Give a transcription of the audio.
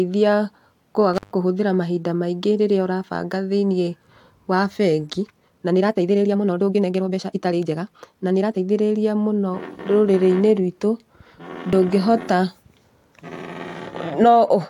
kwaga kũhũthĩra mahinda maingĩ rĩrĩa ũrabanga thĩiniĩ wa bengi, na nĩ ĩrateithĩrĩria mũno ndũngĩnengerwo mbeca itarĩ njega. Na nĩ ĩrateithĩrĩria mũno rũrĩrĩ-inĩ rwitũ ndũngĩhota no,